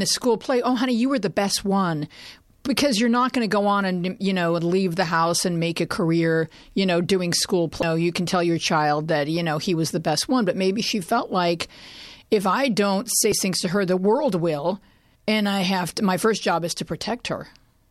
a school play, oh honey, you were the best one. Because you're not going to go on and you know leave the house and make a career, you know, doing school plays. know, you can tell your child that you know he was the best one, but maybe she felt like if I don't say these things to her, the world will, and I have to, my first job is to protect her.